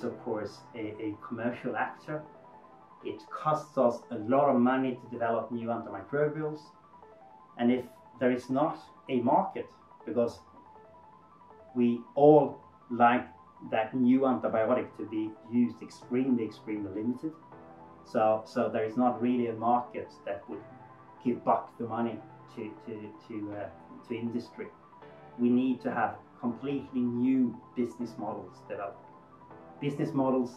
of course, a, a commercial actor it costs us a lot of money to develop new antimicrobials. And if there is not a market, because we all like that new antibiotic to be used extremely, extremely limited. So, so there is not really a market that would give back the money to, to, to, uh, to industry. We need to have completely new business models developed. Business models